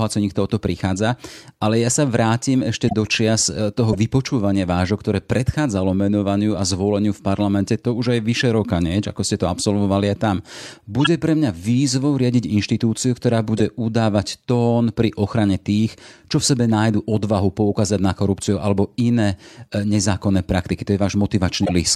obohacuje, niekto o to prichádza, ale ja sa vrátim ešte do čias toho vypočúvania vášho, ktoré predchádzalo menovaniu a zvoleniu v parlamente, to už aj vyše roka, nie? ako ste to absolvovali aj tam. Bude pre mňa výzvou riadiť inštitúciu, ktorá bude udávať tón pri ochrane tých, čo v sebe nájdu odvahu poukázať na korupciu alebo iné e, nezákonné praktiky. To je váš motivačný list,